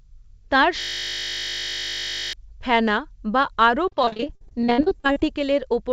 তাঁর ফেনা বা আরও পরে, ন্যানো পার্টিকলের ওপর